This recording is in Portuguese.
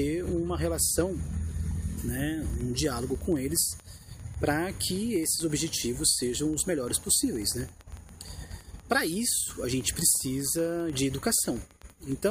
ter uma relação né, um diálogo com eles para que esses objetivos sejam os melhores possíveis, né? Para isso, a gente precisa de educação. Então,